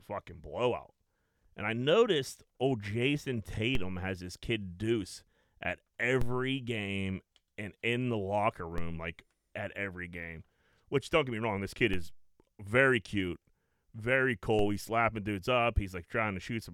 fucking blowout. And I noticed old Jayson Tatum has his kid Deuce at every game and in the locker room, like at every game. Which don't get me wrong, this kid is very cute, very cool. He's slapping dudes up. He's like trying to shoot some